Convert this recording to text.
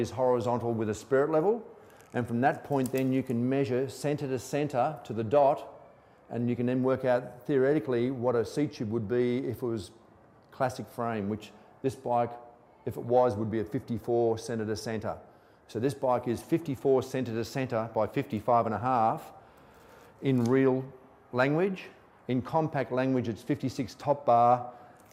is horizontal with a spirit level. And from that point then you can measure center to center to the dot and you can then work out theoretically what a seat tube would be if it was classic frame, which this bike, if it was, would be a 54 center to center. So this bike is 54 center to center by 55 and a half, in real language. In compact language, it's 56 top bar